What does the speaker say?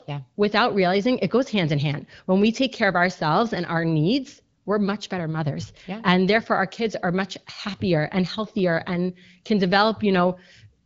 yeah. without realizing it goes hand in hand. When we take care of ourselves and our needs, we're much better mothers. Yeah. And therefore our kids are much happier and healthier and can develop, you know,